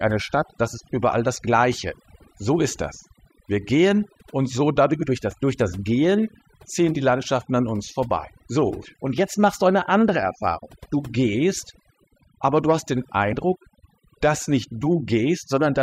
eine Stadt. Das ist überall das Gleiche. So ist das. Wir gehen und so dadurch durch das, durch das Gehen ziehen die Landschaften an uns vorbei. So, und jetzt machst du eine andere Erfahrung. Du gehst, aber du hast den Eindruck, dass nicht du gehst, sondern